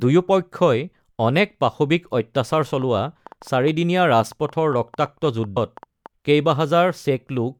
দুয়োপক্ষই অনেক পাশৱিক অত্যাচাৰ চলোৱা চাৰিদিনীয়া ৰাজপথৰ ৰক্তাক্ত যুদ্ধত কেইবাহাজাৰ চেক লোক